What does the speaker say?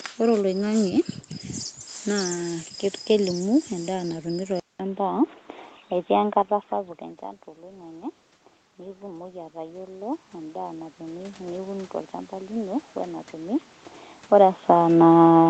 Ore oloing'ang'e, naa kelimu endaa natumi tolchamba. Etii enkata sapuk enchan toloing'ang'e, nitumoki atayiolo endaa natumi niun tolchamba lino, ore esaa naa